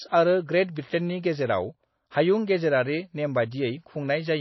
आरो ग्रेट ब्रिटेननि गेजेराव हायुं गेजेरारि नेमबादियै खुंनाय